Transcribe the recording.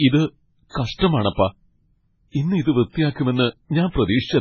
ഇത് കഷ്ടമാണപ്പാ. ഇന്ന് ഇത് വൃത്തിയാക്കുമെന്ന് ഞാൻ പ്രതീക്ഷിച്ചതാ.